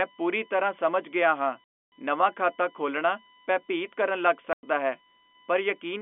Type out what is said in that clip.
ਪੂਰੀ ਤਰ੍ਹਾਂ ਸਮਝ ਗਿਆ ਹਾਂ ਨਵਾਂ ਖਾਤਾ ਖੋਲ੍ਹਣਾ ਭੈ ਭੀਤ ਕਰਨ ਲੱਗ ਸਕਦਾ ਹੈ, ਪਰ ਯਕੀਨ